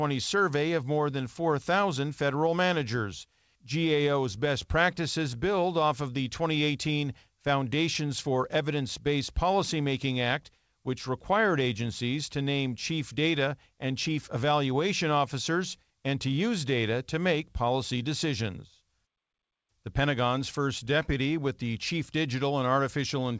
survey of more than 4,000 federal managers. GAO's best practices build off of the 2018 Foundations for Evidence Based Policymaking Act, which required agencies to name chief data and chief evaluation officers and to use data to make policy decisions. The Pentagon's first deputy with the Chief Digital and Artificial